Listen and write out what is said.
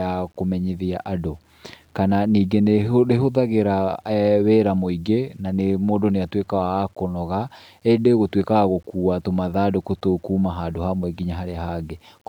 ya kũmenyithia andũ. Kana ningĩ nĩ ĩhũthagĩra wĩra mũingĩ na nĩ mũndũ nĩ atuĩkaga wa kũnoga, ĩndĩ gũtuĩka wa gũka tũmthandũkũ tũu kuma handũ hamwe nginya harĩa hangĩ,